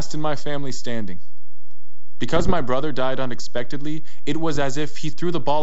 in my family standing. Because my brother died unexpectedly, it was as if he threw the ball